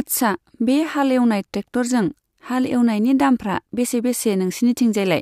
आच्छा, बे हाल एवनाय ट्रेक्टरजों हाल एवनायनि दामफ्रा बेसे बेसे नोंसिनिथिंजायलाय?